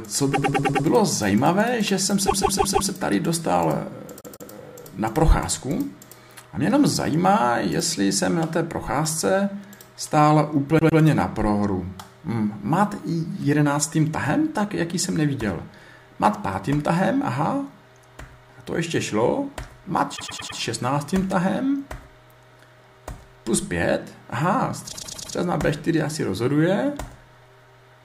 co bylo zajímavé, že jsem se tady dostal eh, na procházku a mě jenom zajímá, jestli jsem na té procházce stál úplně na prohru. Hmm, mat Mat jedenáctým tahem, tak jaký jsem neviděl. Mat pátým tahem, aha, to ještě šlo. Mat šestnáctým tahem, Plus 5. Aha, střez na B4 asi rozhoduje.